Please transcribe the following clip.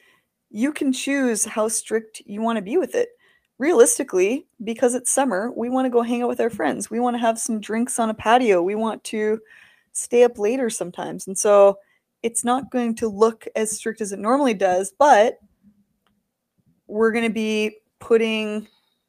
you can choose how strict you want to be with it. Realistically, because it's summer, we want to go hang out with our friends. We want to have some drinks on a patio. We want to stay up later sometimes. And so it's not going to look as strict as it normally does, but we're going to be putting